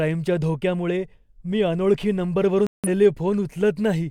क्राईमच्या धोक्यामुळे मी अनोळखी नंबरवरून आलेले फोन उचलत नाही.